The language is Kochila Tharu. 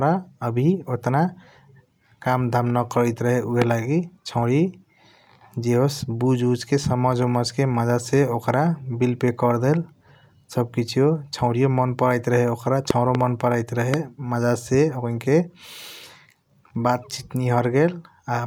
आवी ओटन काम धाम न करैत रहे । ऊहएलगी सौरी ज होस बुझ उझा के समझ ओमझा के मज़ा से ओकर बिल पे करडेल सब किसीओ सौरियों मन पराइट रहे ओकर सौरों मन पराइट रहे । मज़ा से ओकैनके बात सीट निहार गेल आ